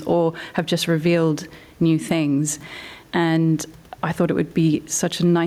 or have just revealed new things. And I thought it would be such a nice